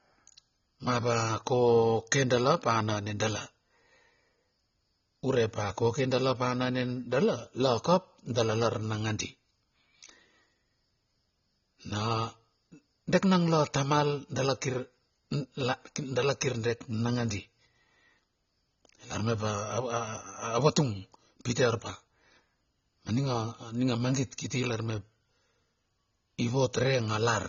ma va koke dala ap nane dala. Urep a koke dala ap anane dala. Laka ap dala lar nangadi. Na deknangla tamal dala kir dala kir dek nangadi, ilar mep a a a avatung, pite arapa. Aning a aning a magit kiti ilar mep ivot rengalar.